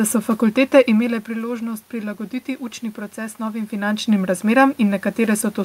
da so fakultete imele priložnost prilagoditi učni proces novim finančnim razmeram in nekatere so to